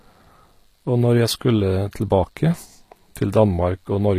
Og når jeg skulle tilbake til Danmark og